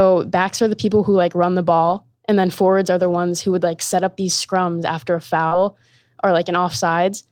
backs are the people who like run the ball and then forwards are the ones who would like set up these scrums after a foul or like an offsides.